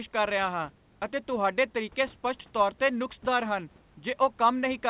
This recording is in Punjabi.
ਕਰ ਰਿਹਾ ਹਾਂ, ਅਤੇ ਤੁਹਾਡੇ ਤਰੀਕੇ ਸਪੱਸ਼ਟ ਤੌਰ 'ਤੇ ਨੁਕਸਦਾਰ ਹਨ ਜੇ ਉਹ ਕੰਮ ਨਹੀਂ ਕਰ